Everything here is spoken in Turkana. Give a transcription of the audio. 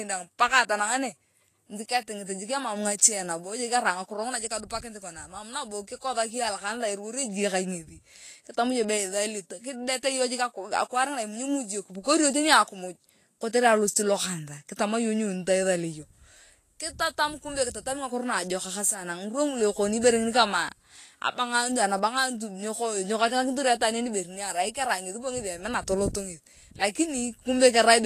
daang pakat atanang neng niti katitigit arai ngakiro nguna jik kadupakinit kona mana nabo kikothak iyong alokanitha eruwar ejie ka ngethi kithal iyong alokanitha akwaar ngina nyimuji iyong kipukori iyong teni akimuj kotere alosit lokanisa kitama iyong nyoni ta ethulia iyong kitatam ngakiro naajakak sana na ngirwa ngulu ekeni ibere ngini kama abangunit nyekoe nyo kitang’akinitor ayong itwaan ibere ni arai kerai bo ngethi ngeki emina tolot ngeth lakini kumbe kerai